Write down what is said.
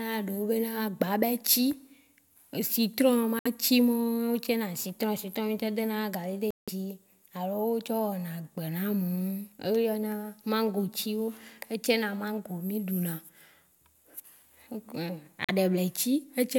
ɖeo be na gbabɛ tsi, citron me atsi me o tsɛna citron o te de na gali detsi alo o tsɔ wɔna gbe lanu wo. O yɔna mangu tsi wo, etsɛ na mangu mí ɖu na. Aɖɛblɛ tsi ets